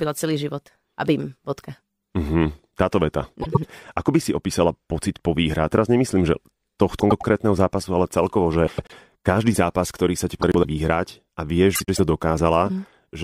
robila celý život. aby bim, bodka. Mm-hmm. Táto veta. Mm-hmm. Ako by si opísala pocit po výhre? teraz nemyslím, že tohto konkrétneho zápasu, ale celkovo, že každý zápas, ktorý sa ti podarí vyhrať a vieš, že si to dokázala, mm. že